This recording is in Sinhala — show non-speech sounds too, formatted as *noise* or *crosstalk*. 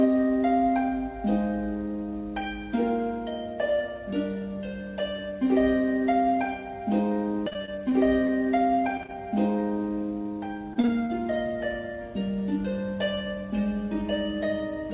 *laughs* you.